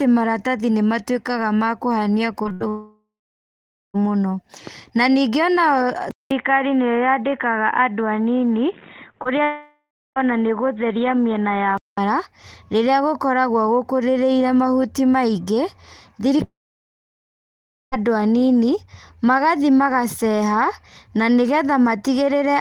maratathi nĩmatwĩkaga makũhania kũndũ mũno, na ningĩ ona thirikari nĩyandĩkaga andũ anini, kũrĩa ona nĩ gũtheria mwena wa bara, kũrĩa gũkoragwo gũkũrĩrĩire mahuti maingĩ, thirikari andũ anini, magathi magaceha, na nĩgetha matigĩrĩre